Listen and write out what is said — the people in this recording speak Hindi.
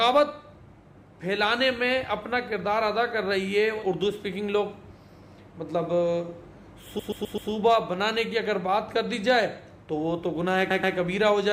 बगावत फैलाने में अपना किरदार अदा कर रही है उर्दू स्पीकिंग लोग मतलब सूबा बनाने की अगर बात कर दी जाए तो वो तो गुनाह कबीरा हो